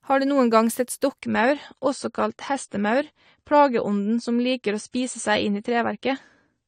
Har du noen gang sett stokkmaur , også kalt hestemaur , plageånden som liker å spise seg inn i treverket?